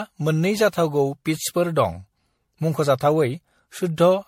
मोननै जाथावगौ पिट्सफोर दं, मुंख'जाथावै शुद्ध